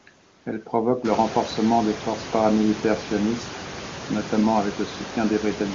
Elle provoque le renforcement des forces paramilitaires sionistes, notamment avec le soutien des Britanniques.